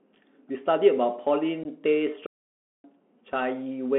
We studied about Paulin Tay Straughan Chai Yee